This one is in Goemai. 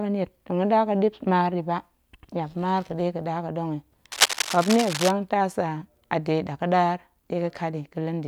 ga̱niet tong ga̱ɗa ga̱ɗip maar ɗi ba, niap maar ga̱ ɗe ga̱ɗa ga̱ɗong yi. Muop ni muop vuang tasa a de ga̱ɗa ga̱ɗaar ɗe ga̱kat yi ga̱la̱ nda̱